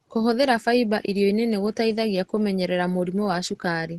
Kũhũthĩra faimba irioinĩ nĩgũteithagia kũmenyerera mũrimũ wa cukari.